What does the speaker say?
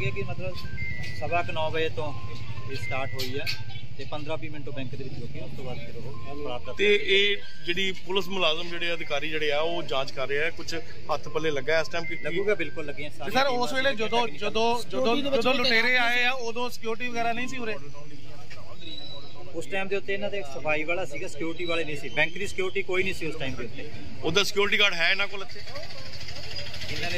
ਹੈਗੇ ਕਿ ਮਤਲਬ ਸਵਾ ਕ 9 ਵਜੇ ਤੋਂ ਇਹ ਸਟਾਰਟ ਹੋਈ ਆ ਤੇ 15-20 ਮਿੰਟ ਬੈਂਕ ਦੇ ਵਿੱਚ ਰੁਕੇ ਉਸ ਤੋਂ ਬਾਅਦ ਫਿਰ ਉਹ ਵਾਰਦਾਤ ਤੇ ਇਹ ਜਿਹੜੀ ਪੁਲਿਸ ਮੁਲਾਜ਼ਮ ਜਿਹੜੇ ਅਧਿਕਾਰੀ ਜਿਹੜੇ ਆ ਉਹ ਜਾਂਚ ਕਰ ਰਿਹਾ ਹੈ ਕੁਝ ਹੱਥ ਪੱਲੇ ਲੱਗਾ ਇਸ ਟਾਈਮ ਕਿ ਲੱਗੂਗਾ ਬਿਲਕੁਲ ਲੱਗੇ ਸਾਰੇ ਸਰ ਉਸ ਵੇਲੇ ਜਦੋਂ ਜਦੋਂ ਜਦੋਂ ਜਦੋਂ ਲੁਟੇਰੇ ਆਏ ਆ ਉਦੋਂ ਸਿਕਿਉਰਿਟੀ ਵਗੈਰਾ ਨਹੀਂ ਸੀ ਉਰੇ उस टाइम के ਉੱਤੇ ਇਹਨਾਂ ਦੇ ਸਫਾਈ ਵਾਲਾ ਸੀਗਾ ਸਿਕਿਉਰਿਟੀ ਵਾਲੇ ਨਹੀਂ ਸੀ ਬੈਂਕ ਦੀ ਸਿਕਿਉਰਿਟੀ ਕੋਈ ਨਹੀਂ ਸੀ ਉਸ ਟਾਈਮ ਦੇ ਉੱਤੇ ਉਹਦਾ ਸਿਕਿਉਰਿਟੀ ਗਾਰਡ ਹੈ ਇਹਨਾਂ ਕੋਲ ਇੱਥੇ ਇਹਨਾਂ ਨੇ